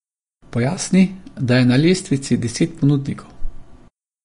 Pojasni, da je na lestvici deset ponudnikov.